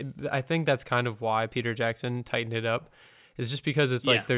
I think that's kind of why Peter Jackson tightened it up, is just because it's like there's